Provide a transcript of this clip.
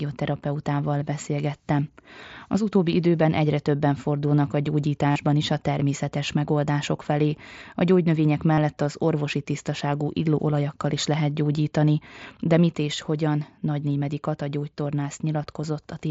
hagioterapeutával beszélgettem. Az utóbbi időben egyre többen fordulnak a gyógyításban is a természetes megoldások felé. A gyógynövények mellett az orvosi tisztaságú illóolajakkal is lehet gyógyítani, de mit és hogyan Nagy Némedi a gyógytornász nyilatkozott a